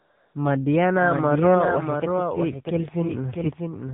ma diana marua waxay ka tagtay kelvin nasiib